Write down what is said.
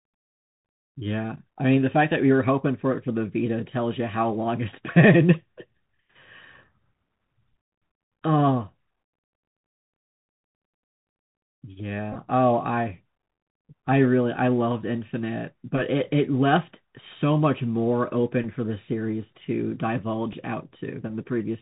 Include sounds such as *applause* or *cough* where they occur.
yeah. I mean, the fact that we were hoping for it for the Vita tells you how long it's been. *laughs* Oh, yeah. Oh, I I really I loved Infinite, but it it left so much more open for the series to divulge out to than the previous